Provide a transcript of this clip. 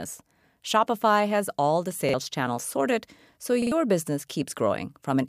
Shopify has all the sales channels sorted so your business keeps growing from an